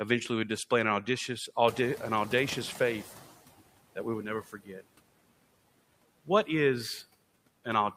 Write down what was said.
eventually would display an audacious, an audacious faith that we would never forget. What is an